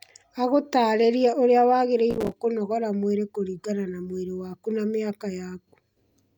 agũtarĩrie ũria wagĩ rĩ irwo kũnogora mwĩrĩ kũringana na mwĩrĩ waku na mĩaka yaku